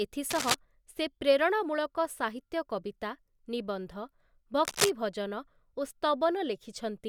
ଏଥିସହ ସେ ପ୍ରେରଣାମୂଳକ ସାହିତ୍ୟ କବିତା, ନିବନ୍ଧ, ଭକ୍ତି ଭଜନ ଓ ସ୍ତବନ ଲେଖିଛନ୍ତି